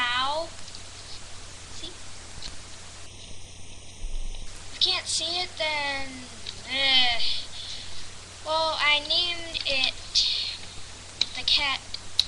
Mau. See? If you can't see it, then well, I named it the cat